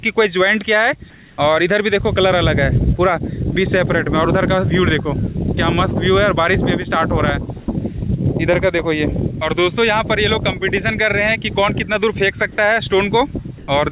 कि कोई ज्वाइंट किया है और इधर भी देखो कलर अलग है पूरा बीस सेपरेट में और उधर का व्यू देखो क्या मस्त व्यू है और बारिश भी अभी स्टार्ट हो रहा है इधर का देखो ये और दोस्तों यहाँ पर ये लोग कंपटीशन कर रहे हैं कि कौन कितना दूर फेंक सकता है स्टोन को और